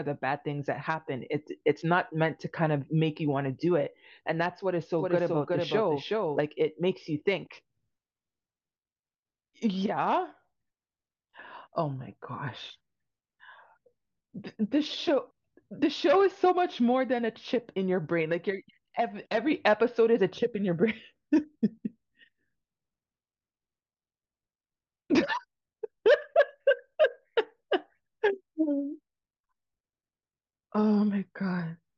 the bad things that happen? It's it's not meant to kind of make you want to do it. And that's what is so good about the show. Like it makes you think. Yeah. Oh my gosh. th- this show the show is so much more than a chip in your brain. Like your ev- every episode is a chip in your brain. Oh my God.